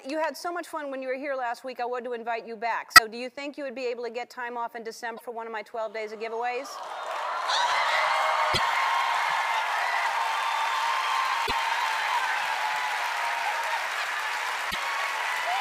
you had so much fun when you were here last week. I wanted to invite you back. So do you think you would be able to get time off in December for one of my 12 days of giveaways?